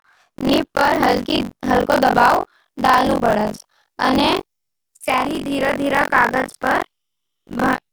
निब पर हलको दबाव डालो, अने स्याही धीरे-धीरे कागज पर